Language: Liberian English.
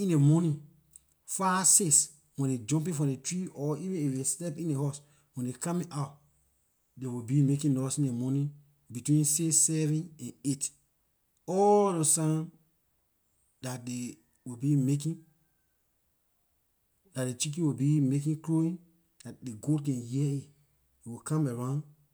in ley morning five six when they jumping from ley tree or even if they slept in ley house, when they coming out, they will be making in ley morning between six seven and eight. All those sounds dah they will be making, dah ley chicken will be making crowing ley goat can hear it, they will come around